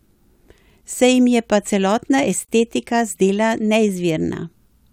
Se jim je pa celotna estetika zdela neizvirna.